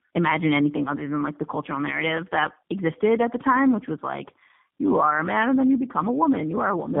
imagine anything other than like the cultural narrative that existed at the time which was like you are a man and then you become a woman you are a woman